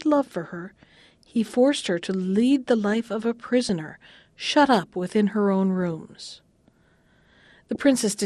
love for her, he forced her to lead the life of a prisoner, shut up within her own rooms. The princess did